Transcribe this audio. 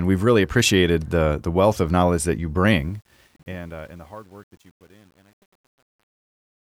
we've really appreciated the the wealth of knowledge that you bring, and uh, and the hard work that you put in. And I think it's a testimony, Reverend Kaiser,